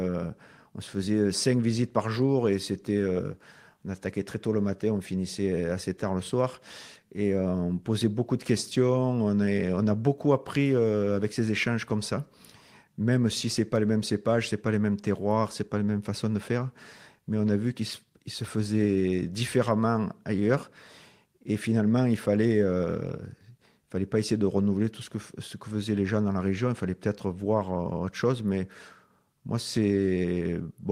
euh, on se faisait euh, cinq visites par jour et c'était, euh, on attaquait très tôt le matin, on finissait assez tard le soir et on posait beaucoup de questions. On, on a beaucoup appris avec ces échanges comme ça, même si c'est pas les mêmes cépages, c'est pas les mêmes terroirs, c'est pas les mêmes façons de faire, mais on a vu qu'ils se, faisait faisaient différemment ailleurs. Et finalement, il fallait il fallait pas essayer de renouveler tout ce que, ce que faisaient les gens dans la région. Il fallait peut-être voir euh, autre chose. Mais moi, c'est bon,